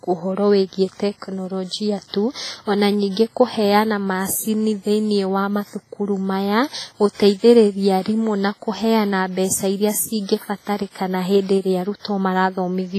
ũhoro wĩgĩe teknorojia, tu ona ningĩ kũheana macini thĩinĩ wa mathukuru, maya gũteithĩrĩrĩa arimũ ,na kũheana mbeca irĩa cingĩbataranĩka hĩndĩ ĩrĩa arutwo marathomithio